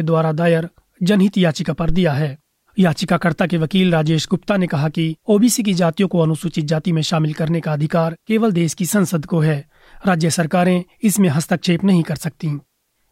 के द्वारा दायर जनहित याचिका पर दिया है याचिकाकर्ता के वकील राजेश गुप्ता ने कहा कि ओबीसी की जातियों को अनुसूचित जाति में शामिल करने का अधिकार केवल देश की संसद को है राज्य सरकारें इसमें हस्तक्षेप नहीं कर सकती